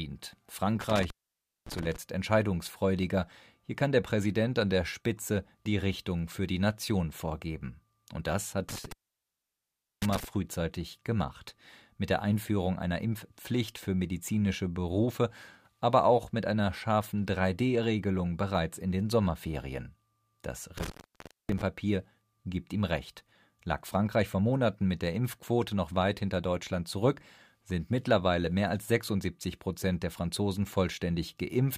Frankreich zuletzt entscheidungsfreudiger. Hier kann der Präsident an der Spitze die Richtung für die Nation vorgeben. Und das hat frühzeitig gemacht. Mit der Einführung einer Impfpflicht für medizinische Berufe, aber auch mit einer scharfen 3D-Regelung bereits in den Sommerferien. Das Papier gibt ihm recht. Lag Frankreich vor Monaten mit der Impfquote noch weit hinter Deutschland zurück, sind mittlerweile mehr als 76 Prozent der Franzosen vollständig geimpft